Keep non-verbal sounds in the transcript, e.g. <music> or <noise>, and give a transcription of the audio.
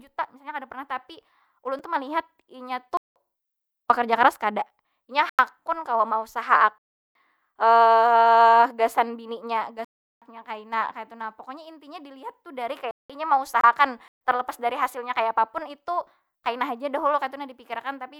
juta, misalnya. Kada pernah, tapi ulun tu malihat inya tu pakarja keras kada? Inya hakun kawa mausaha <hesitation> gasan bininya, gasan anaknya kaina, kaytu nah. Pokonya intinya dilihat tu dari kayapa inya mausahakan. Terlepas dari hasilnya kayapa pun itu kayna haja dahulu kaytu na dipikir akan. Tapi